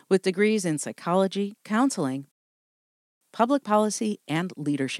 With degrees in psychology, counseling, public policy, and leadership.